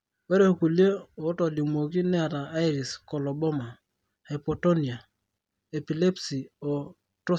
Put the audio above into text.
ore kulie ootolimuoki neeta iris coloboma, hypotonia, epilepsy o